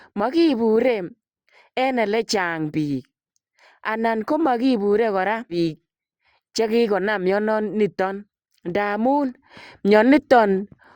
magiibure en ole chaang biik anan ko magiibure biik che kikonaam mianotoon ndamuun mianotoon